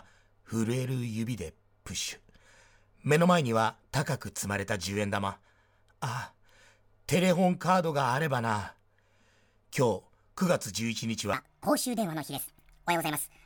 震える指でプッシュ。目の前には高く積まれた10円玉。あ、テレホンカードがあればな。今日、9月11日は公衆電話の日です。おはようございます。